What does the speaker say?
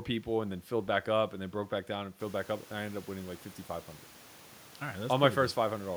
people, and then filled back up, and then broke back down and filled back up, and I ended up winning like fifty five hundred. All right, that's on my first five hundred dollar